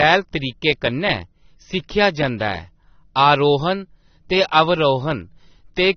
सैह्‌ल तरीके कन्नै सिक्खेआ जंदा ऐ -आरोहण ते अवरोहण ते